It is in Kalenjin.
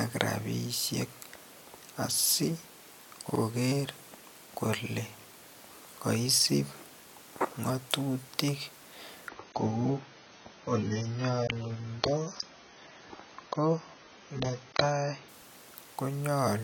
ak rabishek asikoger Kole kaisib ngatutik Kou olenyalundoi ko netai konyalu